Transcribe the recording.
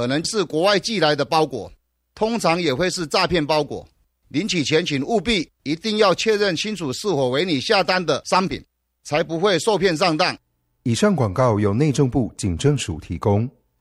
能是国外寄来的包裹，通常也会是诈骗包裹。领取前请务必一定要确认清楚是否为你下单的商品，才不会受骗上当。以上广告由内政部警政署提供。